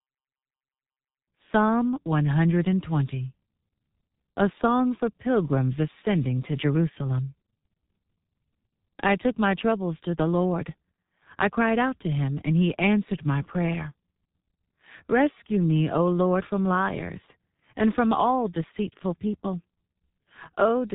Psalm 120 A Song for Pilgrims Ascending to Jerusalem. I took my troubles to the Lord. I cried out to him, and he answered my prayer. Rescue me, O Lord, from liars and from all deceitful people. O